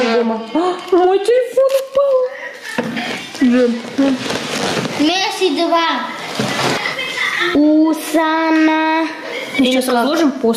да. дома. А, мой телефон упал. Да. Месси два. Усана. Мы ну, сейчас как? разложим по